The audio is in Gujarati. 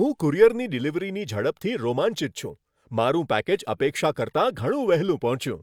હું કુરિયરની ડિલિવરીની ઝડપથી રોમાંચિત છું. મારું પેકેજ અપેક્ષા કરતાં ઘણું વહેલું પહોંચ્યું!